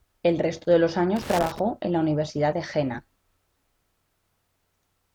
El resto de los años trabajó en la Universidad de Jena.